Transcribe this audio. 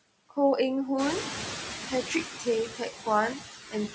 Koh Eng Hoon Patrick Tay Teck Guan and